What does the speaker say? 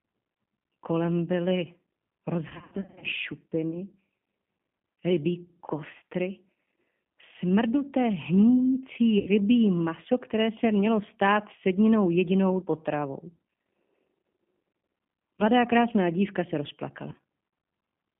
Kolem byly rozházené šupiny, rybí kostry, smrduté hníjící rybí maso, které se mělo stát sedninou jedinou potravou. Mladá krásná dívka se rozplakala.